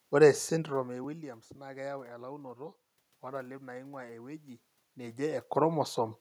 Ore esindirom eWilliams naa keyau elaunoto oontalip naing'uaa ewueji neje enchromosome